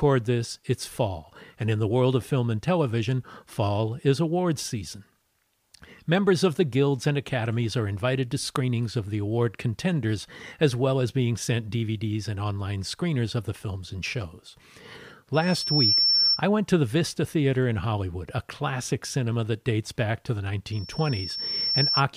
record this, it's fall, and in the world of film and television, fall is awards season. Members of the guilds and academies are invited to screenings of the award contenders, as well as being sent DVDs and online screeners of the films and shows. Last week, I went to the Vista Theater in Hollywood, a classic cinema that dates back to the 1920s and